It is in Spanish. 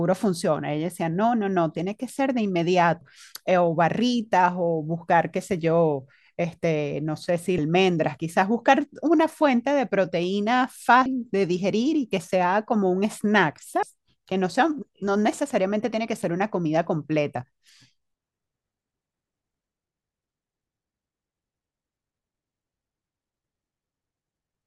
funciona. Ella decía, no, no, no, tiene que ser de inmediato, eh, o barritas, o buscar, qué sé yo, este, no sé si almendras, quizás buscar una fuente de proteína fácil de digerir y que sea como un snack, ¿sabes? Que no sea, no necesariamente tiene que ser una comida completa.